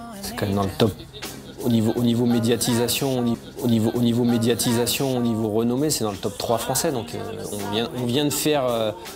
dans le top au niveau, médiatisation, au niveau renommée, c'est dans le top 3 français. Donc euh, on, vient, de faire, euh,